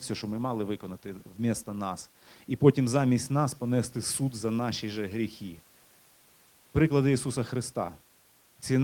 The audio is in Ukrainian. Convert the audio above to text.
все, що ми мали виконати, вмісто нас, і потім замість нас понести суд за наші же гріхи. Приклади Ісуса Христа, ціна